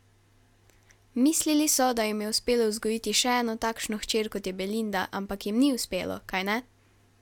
Mislili so, da jim je uspelo vzgojiti še eno takšno hčer, kot je Belinda, ampak jim ni uspelo, kajne?